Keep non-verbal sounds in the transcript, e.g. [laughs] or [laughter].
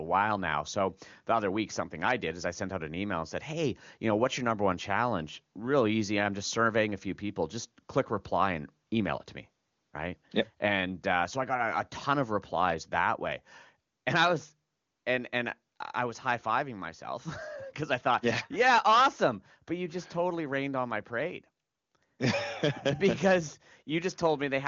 while now. So the other week, something I did is I sent out an email and said, hey, you know, what's your number one challenge? Real easy. I'm just surveying a few people. Just click reply and email it to me. Right. Yep. And uh, so I got a, a ton of replies that way. And I was, and, and, I was high fiving myself because [laughs] I thought, yeah. yeah, awesome. But you just totally rained on my parade [laughs] because you just told me they